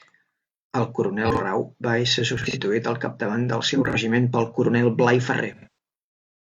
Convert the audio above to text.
El coronel Rau va ésser substituït al capdavant del seu regiment pel coronel Blai Ferrer.